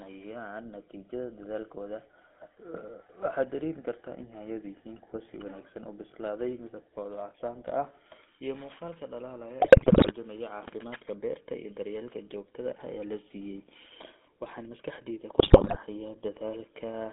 faanayaan natiijada dadaalkooda. Waxaa dareemi kartaa in yaanyadu yihiin kuwo si wanaagsan u bislaaday, midabkooda casaanka ah iyo muuqaalka dhalaalaya ayaa ka tarjumaya caafimaadka beerta iyo daryeelka joogtada ah ee la siiyay. Waxaan maskaxdayda kusoo dhacaya dadaalka